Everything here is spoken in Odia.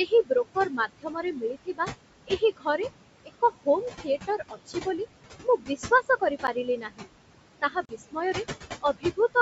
ସେହି ବ୍ରୋକର୍ ମାଧ୍ୟମରେ ମିଳିଥିବା ଏହି ଘରେ ଏକ ହୋମ୍ ଥିଏଟର୍ ଅଛି ବୋଲି ମୁଁ ବିଶ୍ୱାସ କରିପାରିଲି ନାହିଁ। ତାହା ବିସ୍ମୟରେ ଅଭିଭୂତ